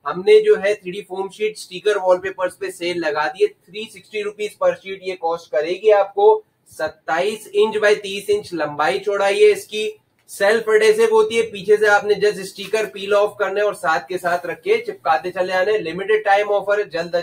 हमने जो है three D foam sheet wall wallpapers पे सेल लगा दिए थ्री सिक्सटी रुपीज पर शीट ये कॉस्ट करेगी आपको सत्ताईस इंच बाय तीस इंच लंबाई चौड़ाई है इसकी सेल्फ एडेसिव होती है पीछे से आपने जस्ट स्टीकर पील ऑफ करने और साथ के साथ रख के चिपकाते चले आने लिमिटेड टाइम ऑफर है जल्द अज